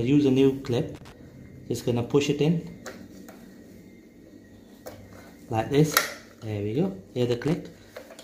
use a new clip just gonna push it in like this there we go hear the click